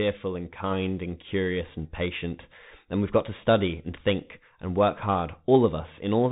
cheerful and kind and curious and patient, and we've got to study and think and work hard, all of us, in all of